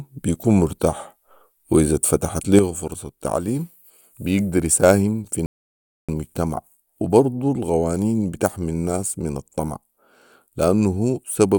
بيكون مرتاح واذا اتفتحت ليه فرص التعليم بيقدر يساهم في المجتمع وبرضو القوانين بتحمي الناس من الطمع لانه هو سبب